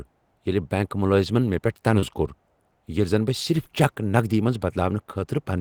ییلِہ بینک ملٲزمن مےٚ پٮ۪ٹھ طنز کوٚر ییلِہ زن بہٕ صرف چیک نقد ی منز بدلاونہٕ خٲطرٕ پننِہ